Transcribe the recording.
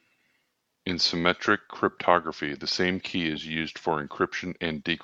In symmetric cryptography the same key is used for encryption and